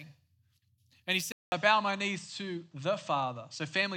And he says, I bow my knees to the Father. So families